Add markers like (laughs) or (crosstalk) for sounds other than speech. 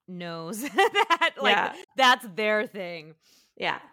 knows (laughs) that. Like yeah. that's their thing. Yeah.